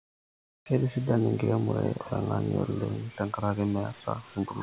keitisidan enkiremore oloingang'e oleng te nkaraki meeta empuruo